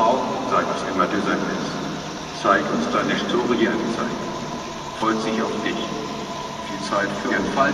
Frau, sei was immer du sein willst. Zeig uns deine Story im Zeig. Freut sich auf dich. Zeit für Entfaltung